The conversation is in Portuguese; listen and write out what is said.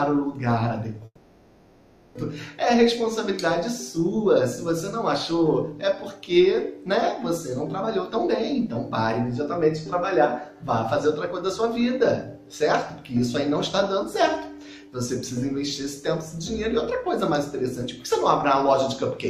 o lugar adequado é responsabilidade sua. Se você não achou, é porque né, você não trabalhou tão bem. Então pare imediatamente de trabalhar, vá fazer outra coisa da sua vida certo? Porque isso aí não está dando certo. Você precisa investir esse tempo, esse dinheiro. E outra coisa mais interessante, por que você não abre uma loja de cupcake?